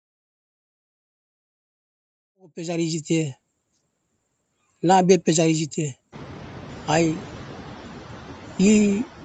fuoi, fofogo pejari iji te, na be pejari iji te, ai i